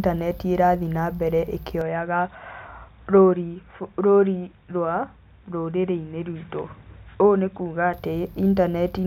intaneti ĩrathi nambere ĩkĩoyaga rũri rwa rũrĩrĩ-inĩ rwitũ. Ũũ nĩ kuga atĩ intaneti